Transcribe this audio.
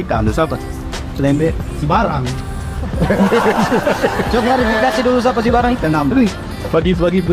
terus siapa? Lembe si barang. Coba klarifikasi dulu siapa si barang Tenang. Bagi-bagi